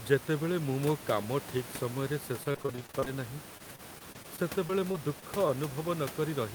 ଯେତେବେଳେ ମୁଁ ମୋ କାମ ଠିକ୍ ସମୟରେ ଶେଷ କରିପାରେ ନାହିଁ, ସେତେବେଳେ ମୁଁ ଦୁଃଖ ଅନୁଭବ ନକରି